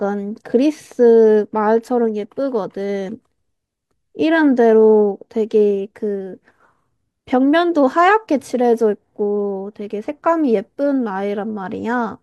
약간 그리스 마을처럼 예쁘거든. 이름대로 되게 그 벽면도 하얗게 칠해져 있고 되게 색감이 예쁜 마을이란 말이야.